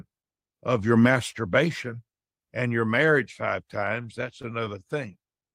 of your masturbation and your marriage five times, that's another thing.